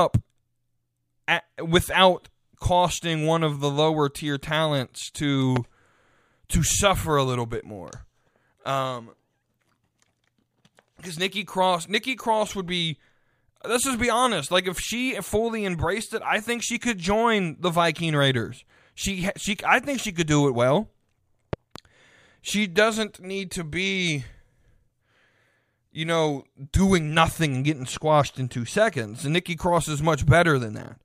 at, without costing one of the lower tier talents to to suffer a little bit more? Um, because Nikki Cross, Nikki Cross would be Let's just be honest. Like if she fully embraced it, I think she could join the Viking Raiders. She she I think she could do it well. She doesn't need to be you know, doing nothing and getting squashed in 2 seconds. And Nikki Cross is much better than that.